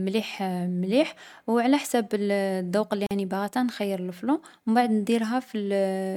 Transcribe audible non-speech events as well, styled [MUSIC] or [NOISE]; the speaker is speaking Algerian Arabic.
مليح مليح. و على حساب الـ الدوق لي راني باغاته نخيّر الفلان و مبعد نديرها في الـ [HESITATION]